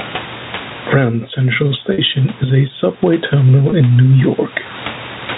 Grand Central Station is a subway terminal in New York.